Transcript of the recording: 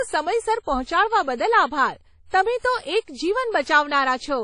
સમયસર પહોંચાડવા બદલ આભાર. તમે તો એક જીવન બચાવનારા છો.